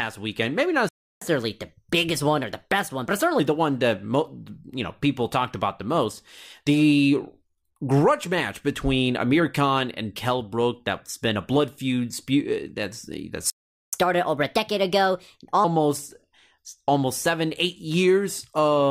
past weekend, maybe not necessarily the biggest one or the best one, but certainly the one that mo- you know people talked about the most, the grudge match between Amir Khan and Kell Brook that's been a blood feud spu- that's that started over a decade ago, almost almost seven, eight years of